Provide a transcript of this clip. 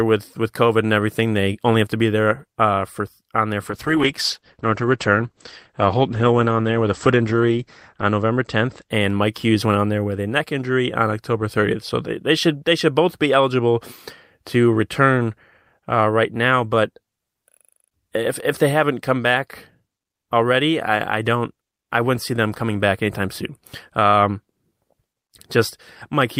with with COVID and everything, they only have to be there uh, for on there for three weeks in order to return. Uh, Holton Hill went on there with a foot injury on November 10th, and Mike Hughes went on there with a neck injury on October 30th. So they, they should they should both be eligible to return uh, right now. But if if they haven't come back already, I, I don't I wouldn't see them coming back anytime soon. Um, just Mike